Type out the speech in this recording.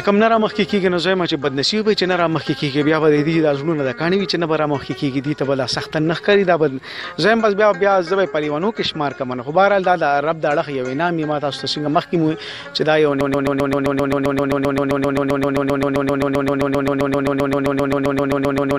کوم نه را مخ کیږي نو زما چې بدنصیب وي چې نه را مخ کیږي بیا به دې د ازلونه د کانوي چې نه را مخ کیږي دې ته بل سخت نه ښکاری دا بد زم بس بیا بیا زبې پریوانو کې شمار کوم خو بهرال دا د رب د اړه یو نام ما تاسو څنګه مخ کې مو چې دا یو